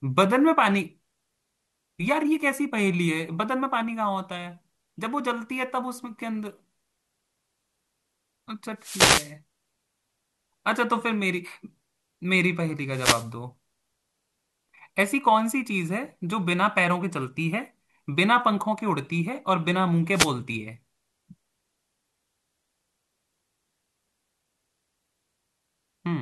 बदन में पानी यार ये कैसी पहेली है बदन में पानी कहाँ होता है जब वो जलती है तब उसमें के अंदर अच्छा ठीक है अच्छा तो फिर मेरी मेरी पहेली का जवाब दो ऐसी कौन सी चीज है जो बिना पैरों के चलती है बिना पंखों के उड़ती है और बिना मुंह के बोलती है हम्म